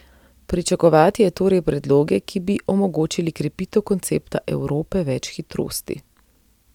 Pričakovati je torej predloge, ki bi omogočili krepitev koncepta Evrope več hitrosti.